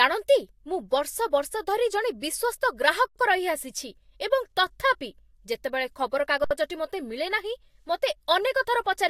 ଜାଣନ୍ତି, ମୁଁ ବର୍ଷ ବର୍ଷ ଧରି ଜଣେ ବିଶ୍ୱସ୍ତ ଗ୍ରାହକ ରହିଆସିଛି, ଏବଂ ତଥାପି ଯେତେବେଳେ ଖବରକାଗଜଟି ମୋତେ ମିଳେନାହିଁ, ମୋତେ ଅନେକ ଥର